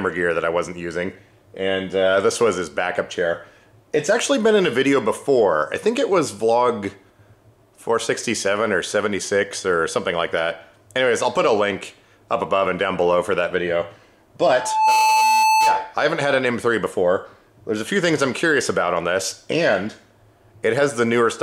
gear that I wasn't using, and uh, this was his backup chair. It's actually been in a video before. I think it was vlog 467 or 76 or something like that. Anyways, I'll put a link up above and down below for that video. But, um, yeah, I haven't had an M3 before. There's a few things I'm curious about on this, and it has the newer